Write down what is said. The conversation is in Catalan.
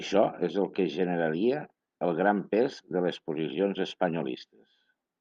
Això és el que generaria el gran pes de les posicions «espanyolistes».